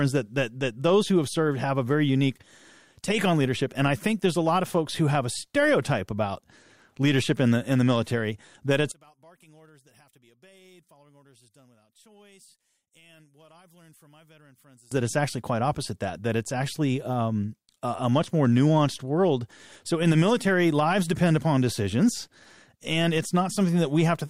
that that that those who have served have a very unique take on leadership, and I think there's a lot of folks who have a stereotype about leadership in the in the military that it's about barking orders that have to be obeyed following orders is done without choice and what i've learned from my veteran friends is that it's actually quite opposite that that it's actually um, a, a much more nuanced world. So in the military, lives depend upon decisions and it's not something that we have to